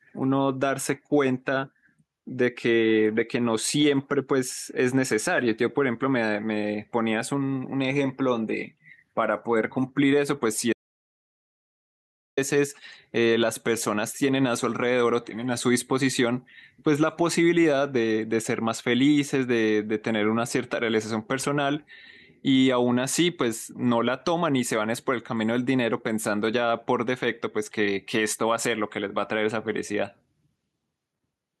uno darse cuenta de que, de que no siempre pues es necesario. Yo, por ejemplo, me, me ponías un, un ejemplo donde para poder cumplir eso, pues sí es veces eh, las personas tienen a su alrededor o tienen a su disposición pues la posibilidad de, de ser más felices, de, de tener una cierta realización personal y aún así, pues no la toman y se van es por el camino del dinero pensando ya por defecto, pues que, que esto va a ser lo que les va a traer esa felicidad.